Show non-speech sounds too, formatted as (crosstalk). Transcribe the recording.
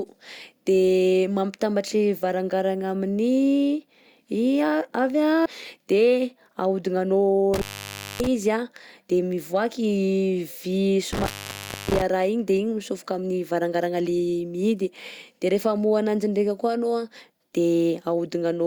de mampitambatry varangaragna amin'ny (hesitation) avy de aodignanao izy an de mivoaka i vy araha igny de igny mitsofoka amin'ny varangaragna le mihidy, de rehefa hamoa ananjy ndreka koà anao de